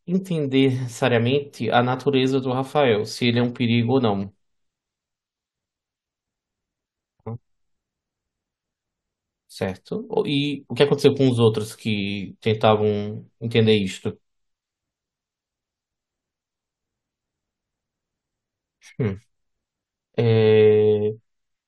entender seriamente a natureza do Rafael, se ele é um perigo ou não, certo? O- E o que aconteceu com os outros que tentavam entender isto? Hum. É,